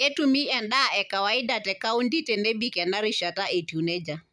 Ketumi endaa e kawaida te kaunti tenebik ena rishata etiu neijia.